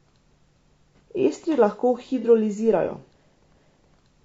Estri lahko hidrolizirajo.